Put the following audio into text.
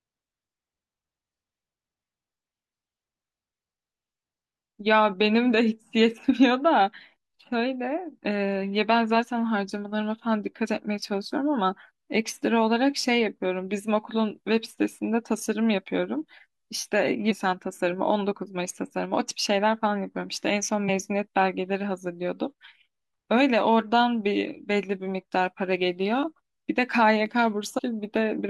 Ya benim de hiç yetmiyor da şöyle e, ya ben zaten harcamalarıma falan dikkat etmeye çalışıyorum ama ekstra olarak şey yapıyorum. Bizim okulun web sitesinde tasarım yapıyorum. İşte 23 Nisan tasarımı, 19 Mayıs tasarımı o tip şeyler falan yapıyorum. İşte en son mezuniyet belgeleri hazırlıyordum. Öyle oradan bir belli bir miktar para geliyor. Bir de KYK bursu şükür. Bir de